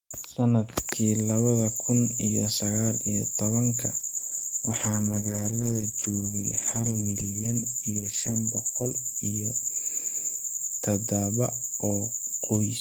Sannadkii labada kun iyo sagal iyo tobanka , waxaa magaalada joogay hal milyan iyo shan boqol iyo tadaba oo qoys